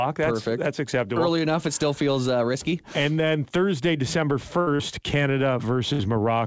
That's, Perfect. That's acceptable. Early enough. It still feels uh, risky. And then Thursday, December 1st, Canada versus Morocco.